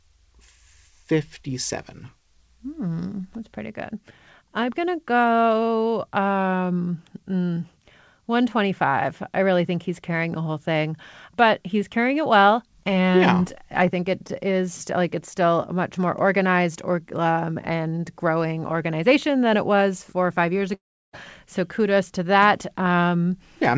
57. Hmm, that's pretty good. I'm going to go um, mm, 125. I really think he's carrying the whole thing, but he's carrying it well. And yeah. I think it is like it's still a much more organized or um, and growing organization than it was four or five years So kudos to that. Um, yeah, I'm